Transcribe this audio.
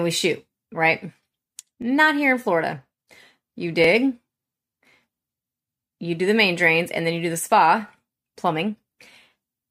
we shoot, right? Not here in Florida. You dig, you do the main drains, and then you do the spa plumbing,